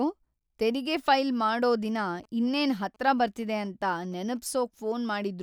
ತೆರಿಗೆ ಫೈಲ್‌ ಮಾಡೋ ದಿನ ಇನ್ನೇನ್ ಹತ್ರ ಬರ್ತಿದೆ ಅಂತ ನೆನಪ್ಸೋಕ್ ಫೋನ್‌ ಮಾಡಿದ್ರು